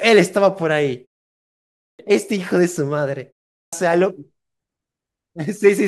él estaba por ahí. Este hijo de su madre. sea, lo, Sí, sí,